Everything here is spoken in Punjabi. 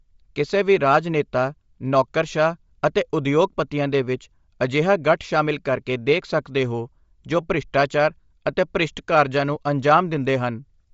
ਕਿਸੇ ਵੀ ਰਾਜ ਨੇਤਾ ਨੌਕਰਸ਼ਾਹ ਅਤੇ ਉਦਯੋਗਪਤੀਆਂ ਦੇ ਵਿੱਚ ਅਜਿਹਾ ਗਠ ਸ਼ਾਮਿਲ ਕਰਕੇ ਦੇਖ ਸਕਦੇ ਹੋ, ਜੋ ਭ੍ਰਿਸ਼ਟਾਚਾਰ ਅਤੇ ਭ੍ਰਿਸ਼ਟ ਕਾਰਜਾਂ ਨੂੰ ਅੰਜ਼ਾਮ ਦਿੰਦੇ ਹਨ।